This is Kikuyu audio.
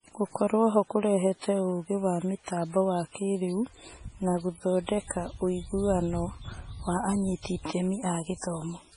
Gũkorwo-ho kũrehete ũgĩ wa mĩtambo ya kĩĩrĩu na gũthondeka ũiguano wa anyiti iteme a gĩthomo.